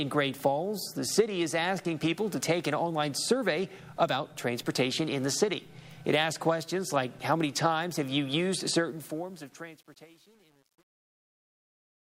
in Great Falls. The city is asking people to take an online survey about transportation in the city. It asks questions like how many times have you used certain forms of transportation in the city in the past year?